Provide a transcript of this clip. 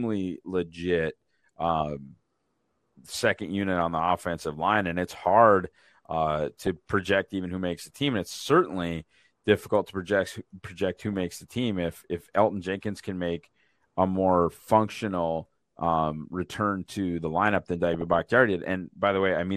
legit um, second unit on the offensive line, and it's hard uh, to project even who makes the team, and it's certainly difficult to project project who makes the team if if Elgton Jenkins can make a more functional um, return to the lineup than David Bakhtiari did. And by the way, I mean